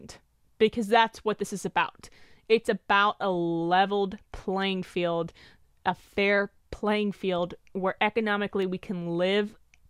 Because that's what this is about. It's about a leveled playing field, a fair playing field where economically we can live